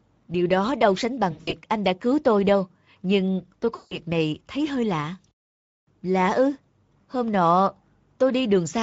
Điều đó đâu sánh bằng việc anh đã cứu tôi đâu. Nhưng tôi có việc này thấy hơi lạ. Lạ ư? Hôm nọ, tôi đi đường xa